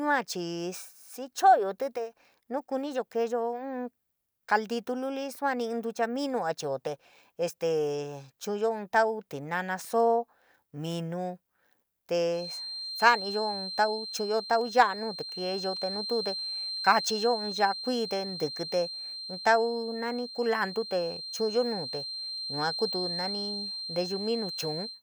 yua chii sicho’otí te, nukuniyo keeyo ínn caítitu luli suani inn nduchaminu a chio te, este chu’uyo inn tauu tinana sóó, minuu tee, xa’aniyo ínn tauu, chu’uyo tauu ya’a nuu te keeyo, nuu tuu te kachiyo inn ya’a kuii te, ntíkí te, tauu nani culantu te chu’uyo nu te yuaa kuutu nani nteyu minu chuun.